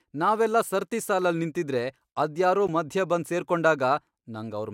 ನಾವೆಲ್ಲ ಸರ್ತಿ ಸಾಲಲ್ಲ್ ನಿಂತಿದ್ರೆ ಅದ್ಯಾರೋ ಮಧ್ಯೆ ಬಂದ್ ಸೇರ್ಕೊಂಡಾಗ ನಂಗ್ ಅವ್ರ್